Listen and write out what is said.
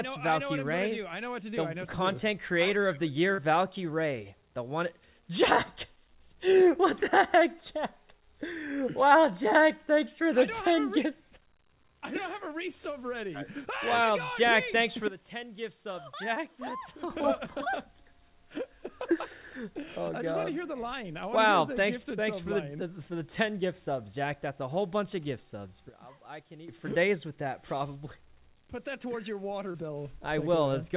Valkyrae. I know what Ray. i do. I know what to do. The I content creator of the year, Valkyrae, the one. Jack, what the heck, Jack? Wow, Jack, thanks for the ten gifts. I don't have a resub ready. Right. Oh wow, Jack, me. thanks for the 10 gift subs, Jack. That's a all. oh, I just want to hear the line. wow, thanks, thanks for the, for the ten gift subs, Jack. That's a whole bunch of gift subs. I, I can eat for days with that, probably. Put that towards your water bill. I like will. It's